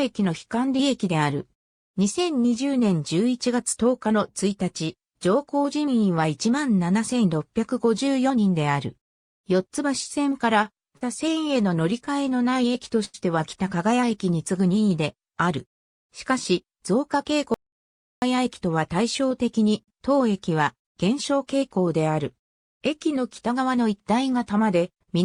駅の非管理駅である。2020年11月10日の1日、上皇人員は17,654人である。四つ橋線から他線への乗り換えのない駅としては北加賀谷駅に次ぐ2位である。しかし、増加傾向谷駅とは対照的に、当駅は減少傾向である。駅の北側の一帯が多摩で、